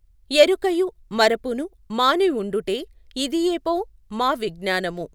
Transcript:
యెఱుకయు మఱపును మానివుండుటే యిదియేపో మావిజ్ఞానము।